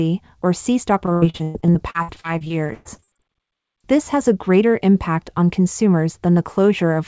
or ceased operations in the past five years. This has a greater impact on consumers than the closure of